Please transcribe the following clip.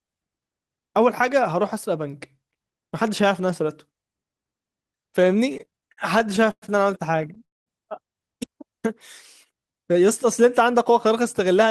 أول حاجة هروح أسرق بنك محدش هيعرف إن أنا سرقته فاهمني حد شاف ان انا عملت حاجه يا اسطى اصل انت عندك قوه خارقه استغلها